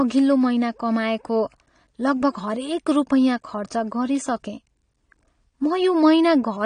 अघिल्लो महिना कमाएको लगभग हरेक रुपैयाँ खर्च गरिसकेँ। म यो महिना घर